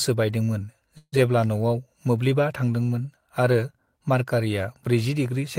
बायदोंमोन जेब्ला न'आव मोब्लिबा थांदोंमोन आरो मार्कारिया 40 डिग्रि